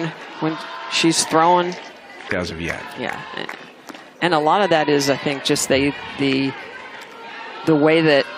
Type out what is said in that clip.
when she's throwing. As of yet. Yeah. And a lot of that is, I think, just the the the way that